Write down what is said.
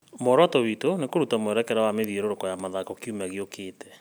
Muoroto witũ nĩ kũruta mwerekera wa mĩthiũrũrũko ya mĩthako kiumia gĩũkĩte